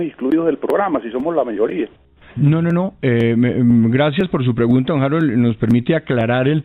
excluidos del programa, si somos la mayoría. No, no, no. Eh, mm, gracias por su pregunta, don Harold. Nos permite aclarar el